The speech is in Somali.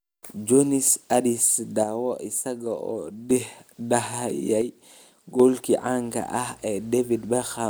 Jonny Addis: Daawo isaga oo dhaliyay goolkii caanka ahaa ee David Beckham